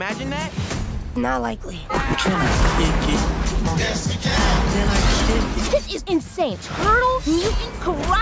imagine that? Not likely. This is insane. Turtle mutant karate